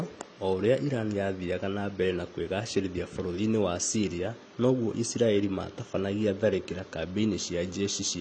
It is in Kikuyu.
o ũrĩa Iran yathiaga na mbere na kwĩgacĩrithia bũrũri-inĩ wa Syria noguo Isiraĩri matabanagia tharĩkĩra kambĩ-inĩ cia jeshi cia